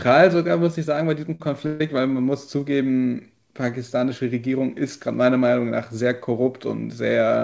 sogar, muss ich sagen, bei diesem Konflikt, weil man muss zugeben, pakistanische Regierung ist gerade meiner Meinung nach sehr korrupt und sehr